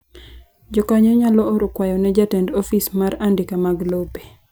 Jokanyo nyalo oro kwayo ne Jatend Ofis mar andika mag lope.